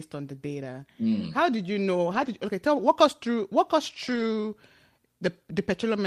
on the data. Mm. How did you know? How did okay? Tell walk us through walk us through the the petroleum